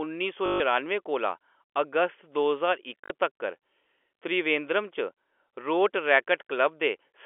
उन्नी सौ चरानुएं कोला अगस्त दो ज्हार इक तक्कर त्रिवेन्द्रम च रोटरैक्ट क्लब दे